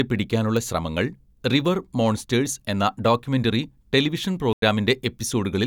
പിടിക്കാനുള്ള ശ്രമങ്ങൾ, 'River Monsters' എന്ന ഡോക്യുമെൻ്ററി ടെലിവിഷൻ പ്രോഗ്രാമിൻ്റെ എപ്പിസോഡുകളിൽ